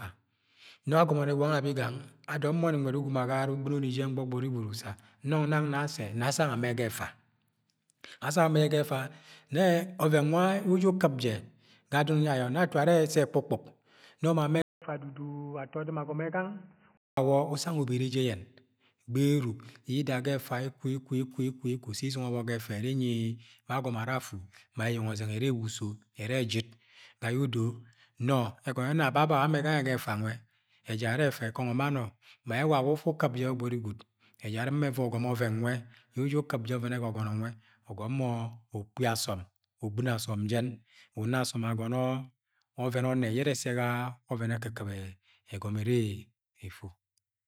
nọ ạgọmọni guiang abi gang adọm mọni nwed agagara ugbɨno jẹn gbọgbọn gwud usa nọ nang na asẹ nọ asang amẹ ga ẹfa asang anee jẹ ga ẹfa nẹ ọvẹn nwẹ uju kɨp jẹ adọn, ye ayọ nẹ atuu arẹ sẹ ee̱kpukuk nọ ma amẹ ga ẹfa dudu atọ odɨm duduuu agọmọ ẹgang wawọ usang ubere eje yen, gberuk ida ga ẹfa iku-iku-iku-iku sẹ izungọ ọbọk ga ẹfa iri inyi bẹ agọmọ ara afu ma eyeng ọzẹng ẹrẹ ewa uso ẹrẹ ẹjit ga yẹ odo nọ egmọ nọ ababa ulọ amẹ gang nueẹ ga ẹta nwẹ ẹjak ẹrẹ eta ẹkọngọ ma nọ ma yẹ ulaulọ ufu ukɨp jẹ gbọgbọni gwud ẹjak ẹrẹ me mọ ẹva ugọmọ ọvẹn nwẹ yẹ uju ukɨp jẹ ugọmọ ukpi asọm ugbɨno asọm jẹn una asom agọnọ ọvẹm ọnnẹ yẹ ẹnẹ ẹsẹ jẹ ga ọvẹn ekɨkɨp egọmọ e-e-e-etu.